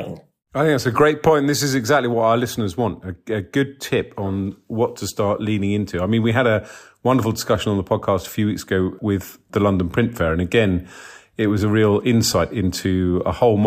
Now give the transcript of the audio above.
I think that's a great point. This is exactly what our listeners want a, a, good tip on what to start leaning into. I mean, we had a wonderful discussion on the podcast a few weeks ago with the London Print Fair. And again, it was a real insight into a whole